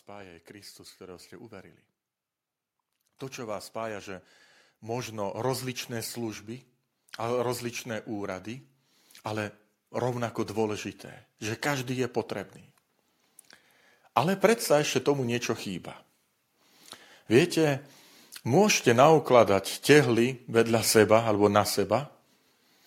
spája, je Kristus, ktorého ste uverili. To, čo vás spája, že možno rozličné služby a rozličné úrady, ale rovnako dôležité, že každý je potrebný. Ale predsa ešte tomu niečo chýba. Viete, môžete naukladať tehly vedľa seba alebo na seba